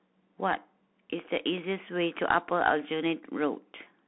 what is the easiest way to Upper Aljunied Road